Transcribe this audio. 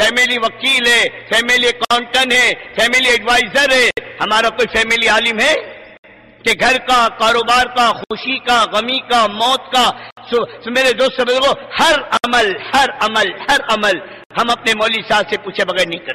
family वकील है family accountant है फैमिली एडवाइजर है हमारा कोई फैमिली आलिम है कि घर का कारोबार का खुशी का गमी का मौत का मेरे दोस्त समझो हर अमल हर अमल हर अमल हम अपने मौली साहब से पूछे बगैर नहीं